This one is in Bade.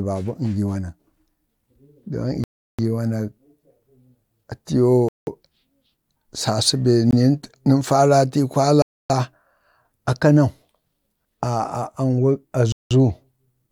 babə ngiwanak don ngiwanak atiyoo sasə bee nən nən faratii ikwala a a kanau a a ajgwa a zoo